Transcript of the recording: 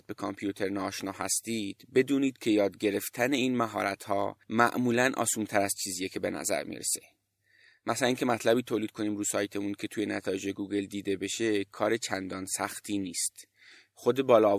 به کامپیوتر ناشنا هستید بدونید که یاد گرفتن این ها معمولا تر از چیزیه که به نظر میرسه مثلا اینکه مطلبی تولید کنیم رو سایتمون که توی نتایج گوگل دیده بشه کار چندان سختی نیست خود بالا